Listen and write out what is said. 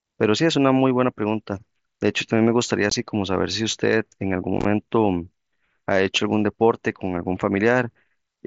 Pero sí, es una muy buena pregunta. De hecho, también me gustaría así como saber si usted en algún momento mm, ha hecho algún deporte con algún familiar.